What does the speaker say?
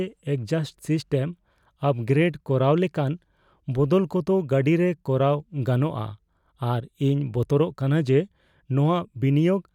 exhaust system upgrade ᱠᱚᱨᱟᱣ ᱞᱮᱠᱟᱱ ᱵᱚᱫᱚᱞ ᱠᱚᱫᱚ ᱜᱟᱹᱰᱤᱨᱮ ᱠᱚᱨᱟᱣ ᱜᱟᱱᱚᱜᱼᱟ ᱟᱨ ᱤᱧ ᱵᱚᱛᱚᱨᱚᱜ ᱠᱟᱱᱟ ᱡᱮ ᱱᱚᱶᱟ ᱵᱤᱱᱤᱭᱳᱜ